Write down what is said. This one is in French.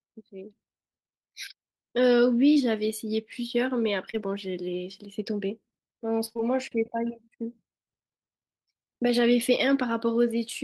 Euh, oui, j'avais essayé plusieurs, mais après, bon, je les, je laissé tomber. En ce moment, je fais pas YouTube. Bah, j'avais fait un par rapport aux études,